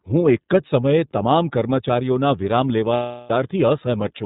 હું એક જ સમયે તમામ કર્મચારીઓના વિરામ લેવાના વિચારથી અસહેમત છું.